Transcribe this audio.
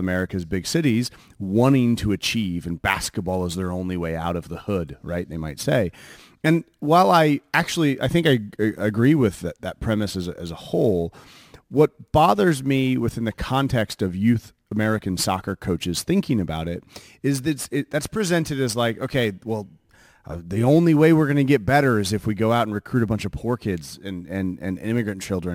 America's big cities, wanting to achieve, and basketball is their only way out of the hood, right? They might say. And while I actually, I think I, I uh, agree with that, that premise as a, as a whole, what bothers me within the context of youth American soccer coaches thinking about it is that it, that's presented as like, okay, well, uh, the only way we're going to get better is if we go out and recruit a bunch of poor kids and, and, and immigrant children